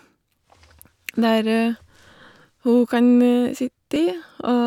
Der hun kan sitte i, og...